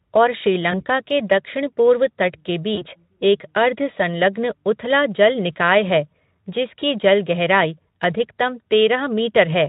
और श्रीलंका के दक्षिण पूर्व तट के बीच एक अर्ध संलग्न उथला जल निकाय है, जिसकी जल गहराई अधिकतम तेरह मीटर है।